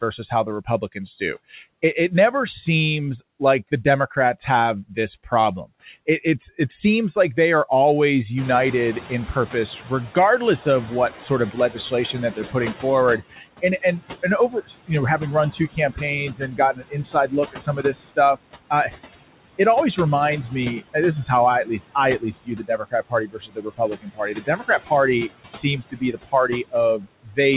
versus how the Republicans do. It, it never seems like the Democrats have this problem. It, it's it seems like they are always united in purpose, regardless of what sort of legislation that they're putting forward. And and and over you know having run two campaigns and gotten an inside look at some of this stuff. Uh, it always reminds me this is how i at least i at least view the democrat party versus the republican party the democrat party seems to be the party of they the